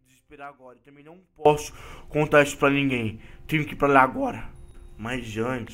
desesperar agora. Eu também não posso contar isso pra ninguém. Tenho que ir pra lá agora. Mas antes,